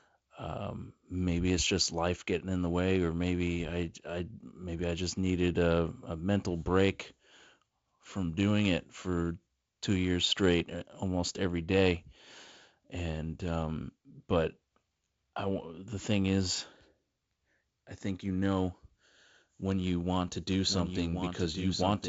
Um, maybe it's just life getting in the way, or maybe I, I maybe I just needed a, a mental break from doing it for two years straight, uh, almost every day. And um, but I the thing is, I think you know when you want to do something because you want to